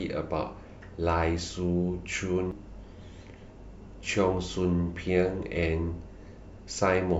about Lai Siu Chiu Cheong Soo Pieng and Syed